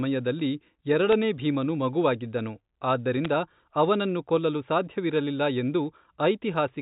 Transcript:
ಸಮಯದಲ್ಲಿ ಎರಡನೇ ಭೀಮನು ಮಗುವಾಗಿದ್ದನು, ಆದ್ದರಿಂದ ಅವನನ್ನು ಕೊಲ್ಲಲು ಸಾಧ್ಯವಿರಲಿಲ್ಲ ಎಂದು ಐತಿಹಾಸಿಕ